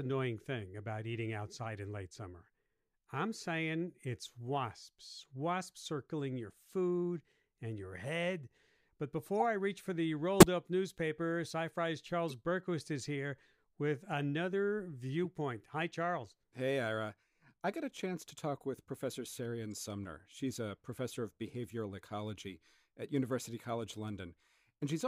annoying thing about eating outside in late summer? I'm saying it's wasps. Wasps circling your food and your head. But before I reach for the rolled up newspaper, sci Charles Bergquist is here with another viewpoint. Hi, Charles. Hey, Ira. I got a chance to talk with Professor Seirian Sumner. She's a professor of behavioral ecology at University College London, and she's